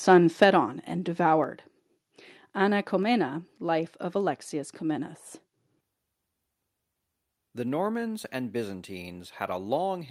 son fed on and devoured. Anna Comnena, Life of Alexius Comnenus. The Normans and Byzantines had a long